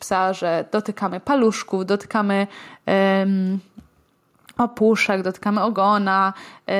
psa, że dotykamy paluszków, dotykamy opuszek, dotykamy ogona,